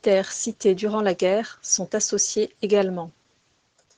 militaires citées durant la guerre sont associées également.